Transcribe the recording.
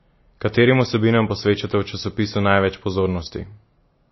Katerim vsebinam posvečate v časopisu največ pozornosti?